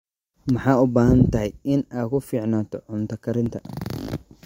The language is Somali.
Ma u baahan tahay in aad ku fiicnaato cunto karinta?